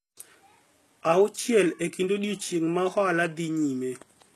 auchiel e kind odiechieng’ ma ohala dhi nyime.